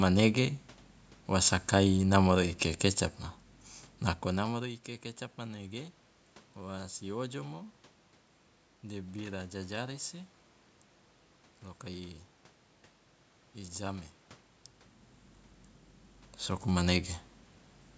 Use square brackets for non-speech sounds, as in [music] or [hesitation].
manege wa sakai namoro i kekecap, nako namoro i kekecap manege wasi ojomo de bira jajarese loka [hesitation] i jame, soko manege.